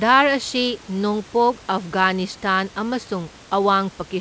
ꯒꯟꯙꯔ ꯑꯁꯤ ꯅꯣꯡꯄꯣꯛ ꯑꯐꯒꯥꯅꯤꯁꯇꯥꯟ ꯑꯃꯁꯨꯡ ꯑꯋꯥꯡ